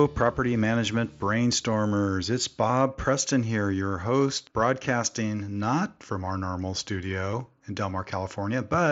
property management brainstormers. It's Bob Preston here, your host, broadcasting not from our normal studio in Del Mar, California, but